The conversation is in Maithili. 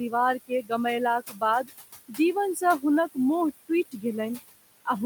परिवारकेँ गमयलाक बाद जीवनसँ हुनक मोह टूटि गेलनि आ